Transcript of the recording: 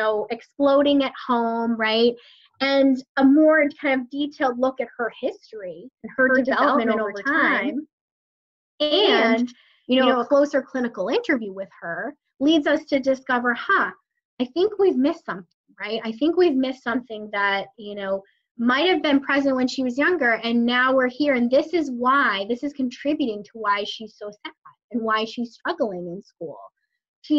know, exploding at home, right? And a more kind of detailed look at her history and her development over time. And, you know, a closer clinical interview with her leads us to discover, huh, I think we've missed something, right? I think we've missed something that, you know, might have been present when she was younger and now we're here and this is why this is contributing to why she's so sad and why she's struggling in school she's